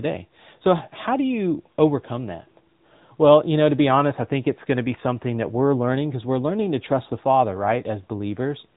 today. So, how do you overcome that? Well, you know, to be honest, I think it's going to be something that we're learning because we're learning to trust the Father, right, as believers.